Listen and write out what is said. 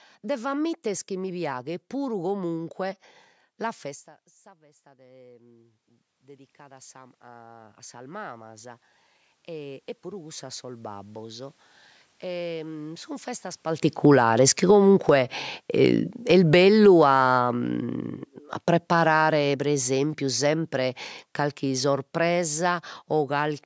devo ammitter chi mi piaghet puru comunque la festa sa festa de- dedicada a sa a a sas mamas e puru cussa a sos babbos e sun festas particulare chi comunque e est bellu a a preparare pre esempiu sempre calchi surpresa o